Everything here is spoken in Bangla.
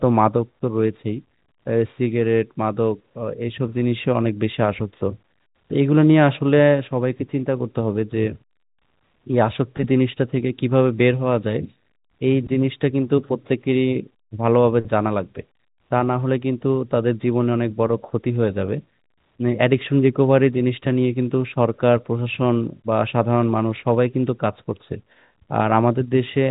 তো মাদক তো রয়েছেই সিগারেট মাদক আহ, এইসব জিনিসে অনেক বেশি আসক্ত তো এগুলো নিয়ে আসলে সবাইকে চিন্তা করতে হবে যে এই আসক্তি জিনিসটা থেকে কিভাবে বের হওয়া যায় এই জিনিসটা কিন্তু প্রত্যেকেরই ভালোভাবে জানা লাগবে তা না হলে কিন্তু তাদের জীবনে অনেক বড় ক্ষতি হয়ে যাবে অ্যাডিকশন রিকভারি জিনিসটা নিয়ে কিন্তু সরকার প্রশাসন বা সাধারণ মানুষ সবাই কিন্তু কাজ করছে আর আমাদের দেশে